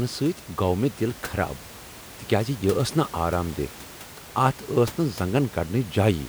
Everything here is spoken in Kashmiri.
سۭتۍ گوٚو مےٚ دل خراب تکیاز یہ ٲس نہٕ آرام دیہہ تہٕ اتھ ٲس نہٕ زنگن کڈنچ جایی۔